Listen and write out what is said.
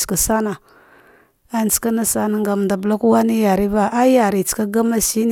sama ah savena, ngan balgea wam yarva aja yartisaka gane, shine